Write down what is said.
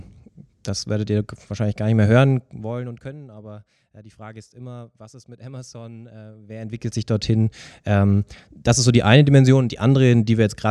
das werdet ihr wahrscheinlich gar nicht mehr hören wollen und können, aber äh, die Frage ist immer, was ist mit Amazon, äh, wer entwickelt sich dorthin, ähm, das ist so die eine Dimension. Die andere, in die wir jetzt gerade